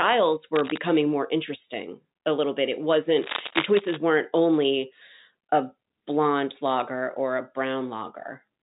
styles were becoming more interesting a little bit. It wasn't your choices weren't only a blonde lager or a brown lager